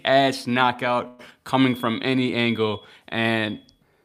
ass knockout coming from any angle and